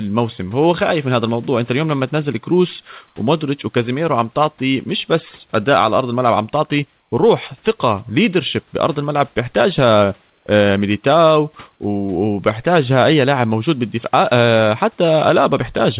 الموسم هو خايف من هذا الموضوع انت اليوم لما تنزل كروس ومودريتش وكازيميرو عم تعطي مش بس اداء على ارض الملعب عم تعطي روح ثقه ليدرشيب بارض الملعب بيحتاجها آه، ميليتاو وبحتاجها اي لاعب موجود بالدفاع آه، آه، حتى الابا بحتاجها